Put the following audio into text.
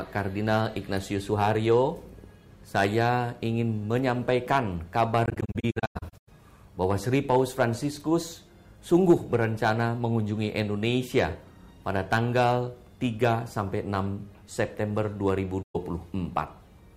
Kardinal Ignatius Suharyo, saya ingin menyampaikan kabar gembira bahwa Sri Paus Franciscus sungguh berencana mengunjungi Indonesia pada tanggal 3 sampai 6 September 2024.